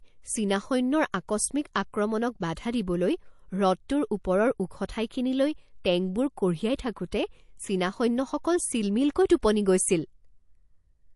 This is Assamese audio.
চীনা সৈন্যৰ আকস্মিক আক্ৰমণক বাধা দিবলৈ হ্ৰদটোৰ ওপৰৰ ওখ ঠাইখিনিলৈ টেংকবোৰ কঢ়িয়াই থাকোতে চীনা সৈন্য়সকল চিলমিলকৈ টোপনি গৈছিল।